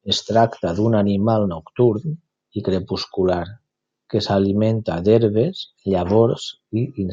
Es tracta d'un animal nocturn i crepuscular que s'alimenta d'herbes, llavors i